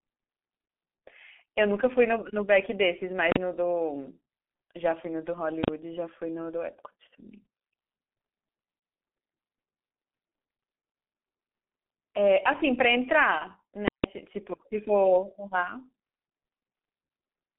Eu nunca fui no, no back desses, mas no do. Já fui no do Hollywood, já fui no do Epcot também. É, assim, pra entrar, né? se- tipo, se for lá.